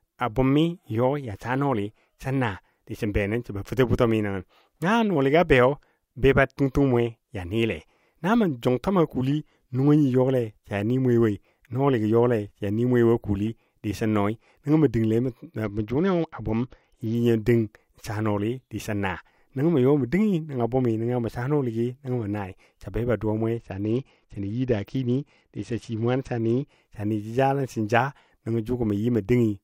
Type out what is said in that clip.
A bʊm mi yɔ yan sa nɔɔli sə naa disən be nən ban fətɔ bʊtɔ mi nəngən na nɔɔligɔ beyɔ be ba tungtung mwe ya nile namɔ jung twama kulli nuwɔ nyi yɔle sə ya ni mwe woi nɔɔli gɔ yɔle sa ni mwe wo a kulli disən nɔi nəngɔ mə dəngle mə jʊnɨ a bʊm yɨ dəng saa nɔɔli disɔn naa nəngɔ mə yɔ mə dəngi nəngɔ a bʊm nəngɔ ya mə saa nɔɔligi nəngɔ mə nai sa beba duwa mwe sa ni sə ni dakini disɔ shi mwan sa ni sa ni jəjalən sən ja nəngɔ jʊgo mə yɨ mə dəngi